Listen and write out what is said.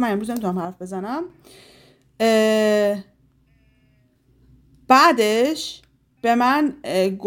من امروز نمیتونم حرف بزنم بعدش به من